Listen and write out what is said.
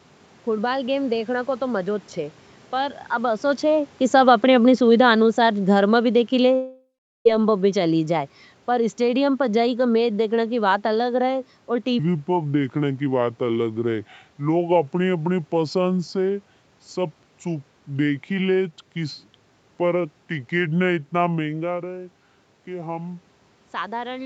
Football game देखना को तो मज़ोच छे। पर अब असोच है कि सब अपनी अपनी सुविधा अनूसार घर में भी देखी ले स्टेडियम पर भी चली जाए। पर स्टेडियम पर जाएगा मेज देखना की वात अलग रहे लोग अपनी अपनी पसंद से सब देखी लेज पर टिकेड ने इतना मेंगा रहे कि हम साधारन